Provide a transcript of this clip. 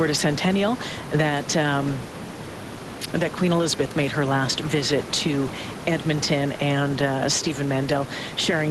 Centennial that. Um, that Queen Elizabeth made her last visit to Edmonton and uh, Stephen Mandel sharing